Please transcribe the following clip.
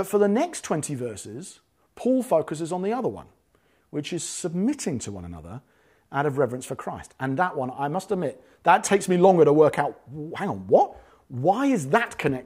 for the next 20 verses, Paul focuses on the other one, which is submitting to one another out of reverence for Christ. And that one, I must admit, that takes me longer to work out. Hang on, what? Why is that connect?